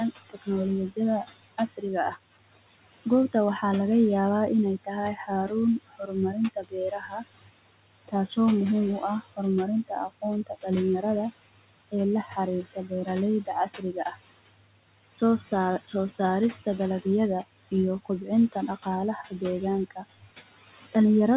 teknolojidha casriga aah. Goobta waxa laga yaba inay tahay xarun hormarinta beeraha taaso muhimu aah hormarin ta dalinyaradha ee laxarirta beer layda casriga aah. So sarista daalag yadha iyo kobcinta dagalaha deeganka. Dalinyaradhani